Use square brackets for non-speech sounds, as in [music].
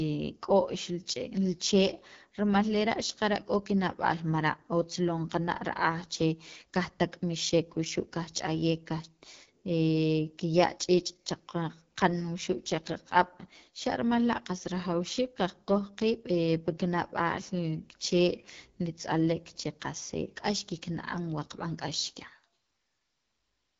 kik'o'x li ch'e chee' rimal lera' xaqara' k'o kina'b'aal mara' otz lon qana' ra'aj che kajtak'mixek wuxu' qajch'ayek kaj kiya' ch'iich' che qaqan wuxu' che qaq'ab' xa' rimal la' qas rajawxiik qakoj qiib' [hesitation] pil qana'b'aal li chee' li tz'alek che qas k'ax kikna'an wa qab'an k'ax chikyan. [noise]